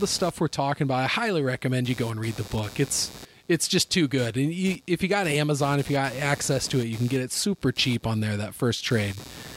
the stuff we're talking about, I highly recommend you go and read the book. It's it's just too good. And you, if you got Amazon, if you got access to it, you can get it super cheap on there that first trade.